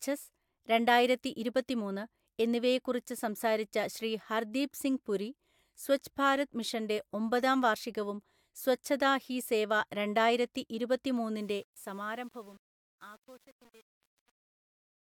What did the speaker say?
H S രണ്ടായിരത്തിഇരുപത്തിമൂന്ന് , എന്നിവയെ കുറിച്ചു സംസാരിച്ച ശ്രീ ഹർദീപ് സിംഗ് പുരി, സ്വച്ഛ് ഭാരത് മിഷന്റെ ഒമ്പതാം വാർഷികവും സ്വച്ഛത ഹി സേവ രണ്ടായിരത്തിഇരുപത്തിമൂന്നിൻ്റെ സമാരംഭവും ആഘോഷത്തിൻ്റെ നിമിഷമാണെന്ന് പറഞ്ഞു.